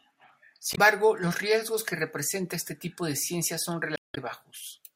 Sin embargo, los riesgos que presenta este tipo de ciencia son bajos.